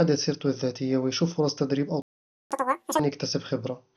يحدث سيرته الذاتية ويشوف فرص تدريب أو تطوع عشان يكتسب خبرة